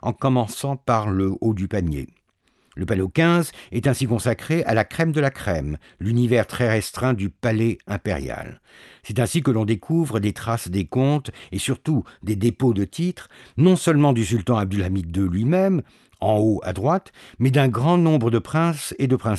en commençant par le haut du panier. Le panneau 15 est ainsi consacré à la crème de la crème, l'univers très restreint du palais impérial. C'est ainsi que l'on découvre des traces des comptes et surtout des dépôts de titres, non seulement du sultan Abdulhamid II lui-même, en haut à droite, mais d'un grand nombre de princes et de